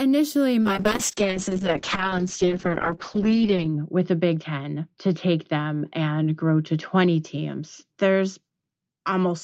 initially, my best guess is that Cal and Stanford are pleading with the Big Ten to take them and grow to 20 teams. There's almost